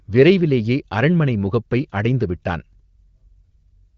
விரைவிலேயே அரண்மனை முகப்பை அடைந்துவிட்டான்.